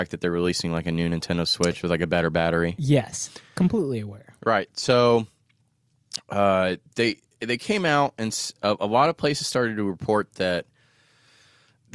that they're releasing like a new Nintendo Switch with like a better battery? Yes, completely aware. Right. So uh, they they came out and a, a lot of places started to report that